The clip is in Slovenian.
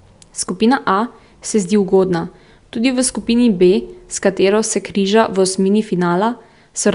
Skupina A se zdi ugodna, tudi v skupini B, s katero se križa v osmini finala, so